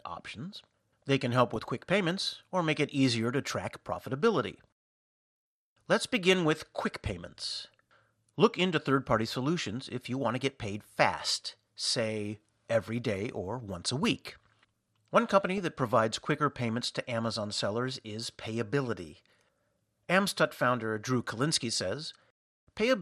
options. They can help with quick payments or make it easier to track profitability. Let's begin with quick payments. Look into third party solutions if you want to get paid fast, say every day or once a week. One company that provides quicker payments to Amazon sellers is Payability. Amstut founder Drew Kalinsky says